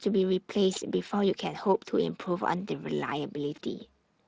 to be replaced before you can hope to improve on the reliability